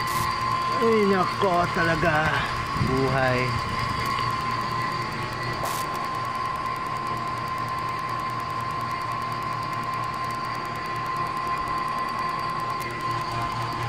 Ay, nako talaga. Buhay.